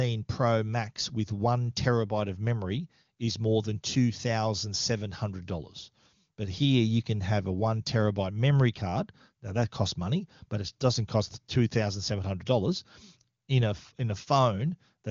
Pro Max with 1 terabyte of memory is more than $2,700. But here you can have a one terabyte memory card. Now that costs money, but it doesn't cost two thousand seven hundred dollars in a in a phone